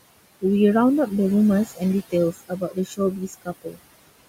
we round up the rumours and details about the showbiz couple